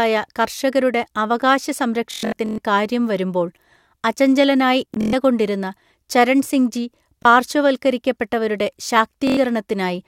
കർഷകരുടെ അവകാശ സംരക്ഷണത്തിൻ്റെ കാര്യം വരുമ്പോൾ അചഞ്ചലനായി നില കൊണ്ടിരുന്ന ചരൺസിംഗ്ജി പാർശ്വ വത്ക്കരിക്കപ്പെട്ടവരുടെ ശാക്തീകരണത്തിനായി